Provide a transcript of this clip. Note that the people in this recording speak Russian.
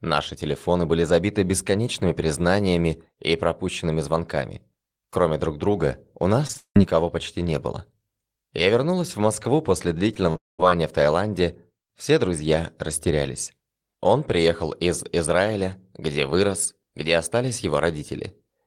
Наши телефоны были забиты бесконечными признаниями и пропущенными звонками. Кроме друг друга, у нас никого почти не было. Я вернулась в Москву после длительного пребывания в Таиланде. Все друзья растерялись. Он приехал из Израиля, где вырос, где остались его родители.